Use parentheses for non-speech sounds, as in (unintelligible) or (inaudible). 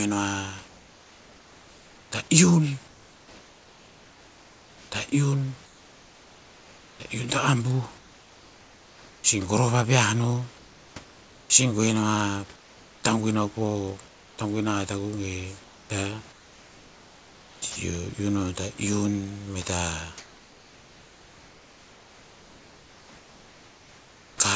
a, ta iu- ta iun- ta iu- ta abuh. Si goroh vaviah no. Si goe no a taguin akuk po, taguin a hat akuk ge, (unintelligible) iu no ta iun me ta kar to